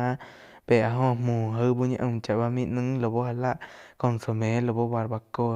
máh pe áh joh muo uh ñi aum chá bá main naig lau já lá consume lau barbacoa